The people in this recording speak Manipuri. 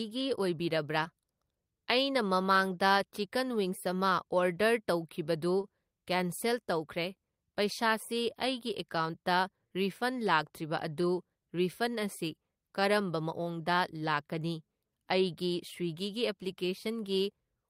ꯑꯣꯏꯕꯤꯔꯕ꯭ꯔꯥ? ꯑꯩꯅ ꯃꯃꯥꯡꯗ ꯆꯤꯀꯟ ꯋꯤꯡꯁ ꯑꯃ ꯑꯣꯔꯗꯔ ꯇꯧꯈꯤꯕꯗꯨ ꯀꯦꯟꯁꯦꯜ ꯇꯧꯈ꯭ꯔꯦ, ꯄꯩꯁꯥꯁꯤ ꯑꯩꯒꯤ ꯑꯀꯥꯎꯟꯇ ꯔꯤꯐꯟ ꯂꯥꯛꯇ꯭ꯔꯤꯕ ꯑꯗꯨ ꯔꯤꯐꯟ ꯑꯁꯤ ꯀꯔꯝꯕ ꯃꯑꯣꯡꯗ ꯂꯥꯛꯀꯅꯤ? ꯑꯩꯒꯤ ꯁ꯭ꯋꯤꯒꯤꯒꯤ ꯑꯦꯄ꯭ꯂꯤꯀꯦꯁꯟꯒꯤ